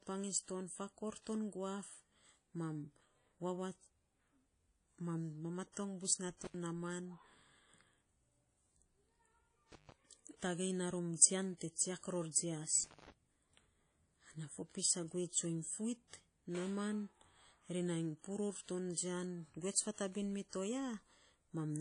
pangis to fakor ton guaf mam wawa mam mamatong bus nato naaman. tagei rom a jian te jiak ror jias ana fopis a guei tsony fuet naaman ri nai purpur to ya govets fatabin mito ya, mam